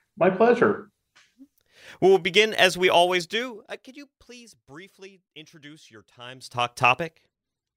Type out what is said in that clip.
My pleasure. We'll begin as we always do. Uh, could you please briefly introduce your Times Talk topic?